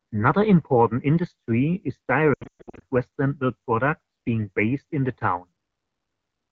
Another important industry is dairying, with Westland Milk Products being based in the town.